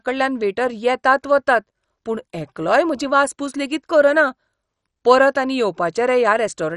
टेबलाकडल्यान waiter येतात वतात, पूण एकलोय म्हजी वासपूस लेगीत करना. परत आनी येवपाचें रे ह्या रॅस्टॉरंटांत?